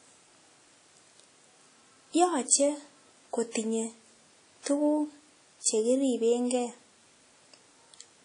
Yoche kotinye tuguk che kiripenge